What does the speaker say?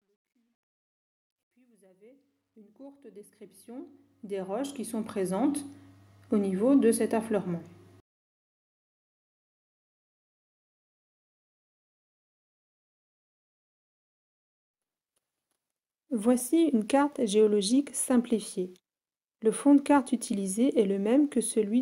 le cul. Et puis vous avez une courte description des roches qui sont présentes au niveau de cet affleurement. Voici une carte géologique simplifiée. Le fond de carte utilisé est le même que celui